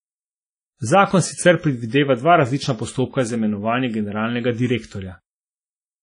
Zakon sicer predvideva dva različna postopka za imenovanje generalnega direktorja.